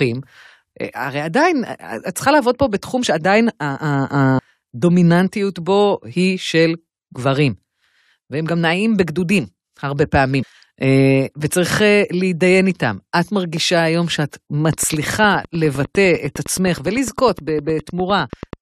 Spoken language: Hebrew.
אה, הרי עדיין, אה, את צריכה לעבוד פה בתחום שעדיין הדומיננטיות בו היא של גברים. והם גם נעים בגדודים, הרבה פעמים. אה, וצריך להתדיין איתם. את מרגישה היום שאת מצליחה לבטא את עצמך ולזכות בתמורה